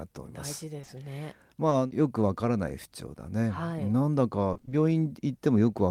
と思います。大事ですね。まあよくわからない不調だね、はい、なんだか病院行ってもよくわ